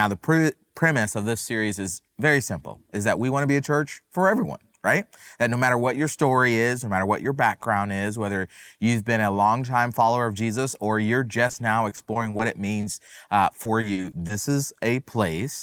Now, the pre- premise of this series is very simple, is that we want to be a church for everyone right? That no matter what your story is, no matter what your background is, whether you've been a longtime follower of Jesus or you're just now exploring what it means uh, for you, this is a place